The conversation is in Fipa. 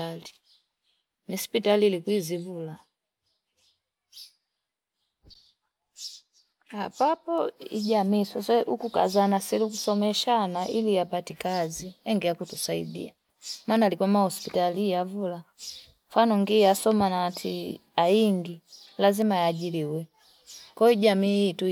likwizi vule kapapo ijamii huku kaazana kusomesana, ili yapati kazi, enge yangu tutuasaidia. Mana likoma hospitali, avula, mutanongia yasoma na nhanchi hai ingi. Lazima yaajiri we. kwahiyo jamii yetu